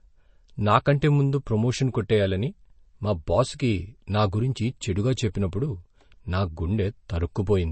నా కంటే ముందు ప్రమోషన్ కొట్టేయాలని మా బాస్కి నా గురించి చెడుగా చెప్పినప్పుడు నా గుండె తరుక్కుపోయింది